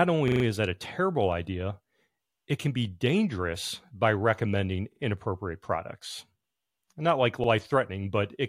only is that a terrible idea, it can be dangerous by recommending inappropriate products. Not like life threatening, but it